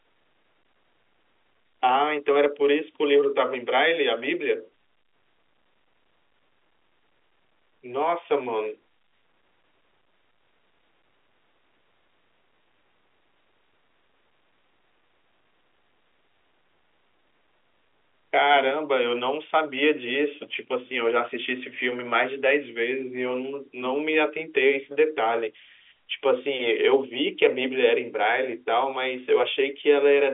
Ah, então era por isso que o livro estava em braille, a Bíblia? Nossa, mano. Caramba, eu não sabia disso. Tipo assim, eu já assisti esse filme mais de 10 vezes e eu não, não me atentei a esse detalhe. Tipo assim, eu vi que a Bíblia era em braille e tal, mas eu achei que ela era